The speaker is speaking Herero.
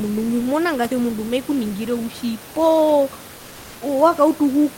omundu ngwi monangasi omundu mekuningire outji poo wakauta okukumwa